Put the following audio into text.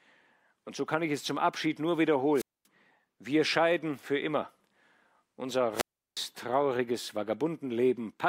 Und so kann ich es zum Abschied nur wiederholen. Wir scheiden für immer. Unser trauriges Vagabundenleben